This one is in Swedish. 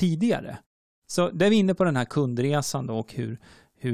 tidigare. Så där är vi inne på den här kundresan då och hur, hur